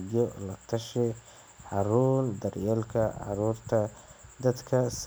la-talin, xarun daryeel carruur, iyo adeegyo gaar u ah dadka